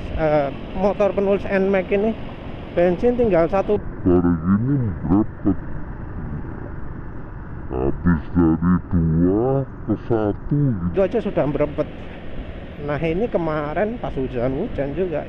eh, motor penulis NMAX ini bensin tinggal satu bar gini berpet habis dari dua ke satu gitu aja sudah berempet nah ini kemarin pas hujan-hujan juga